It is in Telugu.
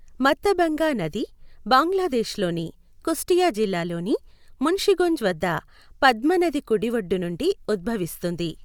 మత్థభంగా నది బంగ్లాదేశ్లోని కుష్ఠియా జిల్లాలోని మున్షిగొంజ్ వద్ద పద్మ నది కుడి ఒడ్డు నుండి ఉద్భవిస్తుంది.